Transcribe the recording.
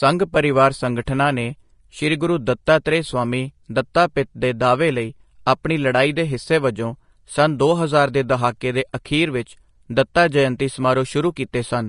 ਸੰਘ ਪਰਿਵਾਰ ਸੰਗਠਨਾਂ ਨੇ 'ਸ੍ਰੀ ਗੁਰੂ ਦੱਤਾਤ੍ਰੇਅ ਸਵਾਮੀ ਦੱਤਾਪਿਤ' ਦੇ ਦਾਅਵੇ ਲਈ ਆਪਣੀ ਲੜਾਈ ਦੇ ਹਿੱਸੇ ਵਜੋਂ ਸੰਨ ਦੋ ਹਜ਼ਾਰ ਦੇ ਦਹਾਕੇ ਦੇ ਅਖੀਰ ਵਿੱਚ 'ਦੱਤਾ ਜਯੰਤੀ' ਸਮਾਰੋਹ ਸ਼ੁਰੂ ਕੀਤੇ ਸਨ।